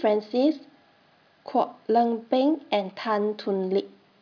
Francis Kwek Leng Beng and Tan Thoon Lip